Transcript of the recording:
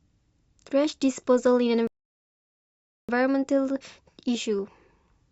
thrash disposal is an environmental issue